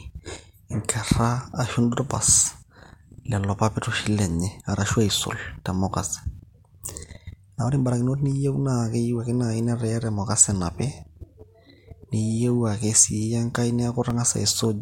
inkerra ashu dupas lelo papit oshi lenye, arashu aisol te mukase. Na ore barakinot niyieu naa keyieu ake nai netaa iyata emukase napi, niyeu ake si enkae neku itang'asa aisuj,